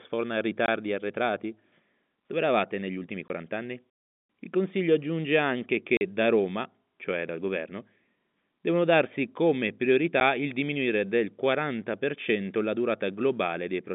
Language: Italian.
sforna ritardi e arretrati? Dove eravate negli ultimi 40 anni? Il Consiglio aggiunge anche che da Roma, cioè dal governo, devono darsi come priorità il diminuire del 40% la durata globale dei